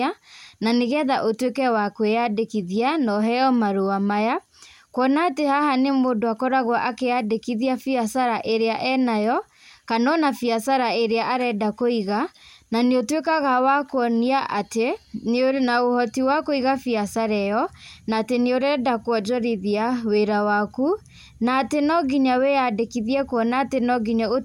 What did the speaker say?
na nĩgetha ũtũike wa kwĩyandĩkĩthia na ũheo marũa maya. Kũona atĩ haha nĩ mũndũ akoragwo akĩyandĩkĩthia bĩacara ĩrĩa enayo, kana ona bĩacara ĩrĩa arenda kũĩga na nĩ ũtũĩkaga wa kuonĩa atĩ nĩũri na ũhoti wa kũiga bĩacara ĩyo na atĩ nĩ ũrenda kũonjorĩthia wĩra wakũ, na atĩ no ngĩnya wiyandĩkĩthie gũtũika atĩ no ngĩnya